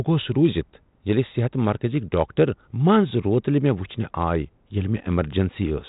گوس رُوزتھ ییٚلہ صحت مرکزٕکۍ ڈاکٹر منز روتلہ مےٚ وٕچھنہ آیہ ییٚلہ مےٚ امرجنسی ٲس۔